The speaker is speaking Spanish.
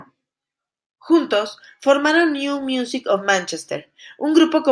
Juntos formaron New Music of Manchester, un grupo